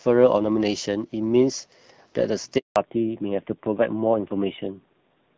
referral of nomination it means that a state party may have to provide more information